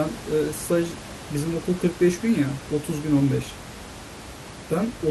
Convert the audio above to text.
ben e, staj bizim okul 45 gün ya. 30 gün 15. Ben